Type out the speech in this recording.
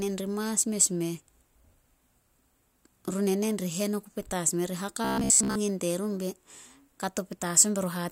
enen ri mas mes meh. Run enen ri hen oku petas meh. Ri hakap mes o mangin terun. Be kato petas on, be run hate